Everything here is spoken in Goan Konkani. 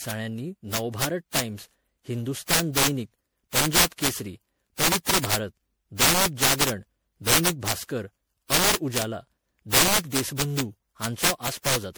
दिसाळ्यांनी नवभारत टायम्स, हिंदुस्तान दैनिक, पंजाब केसरी, पवित्र भारत, दैनिक जागरण, दैनिक भास्कर, अमर उजाला, दैनिक देसबंधू हांचो आस्पाव जाता.